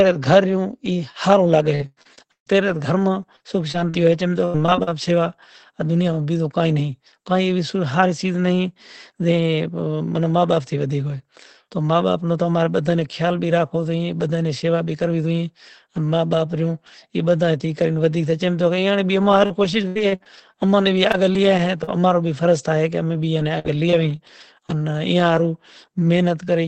سنت